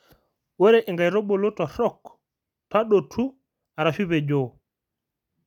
Ore inkaitubulu torok tadotu arashu ipejooo